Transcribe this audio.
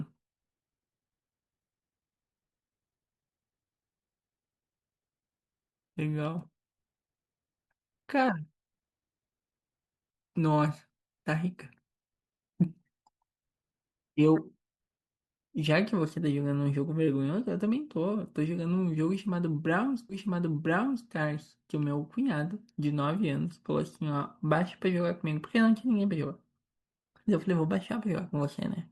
legal. Cara, nossa, tá rica. Eu, já que você tá jogando um jogo vergonhoso, eu também tô. Tô jogando um jogo chamado Brawl Stars, que o meu cunhado, de 9 anos, falou assim, ó, baixa pra jogar comigo, porque não tinha ninguém pra jogar. Eu falei, vou baixar pra jogar com você, né?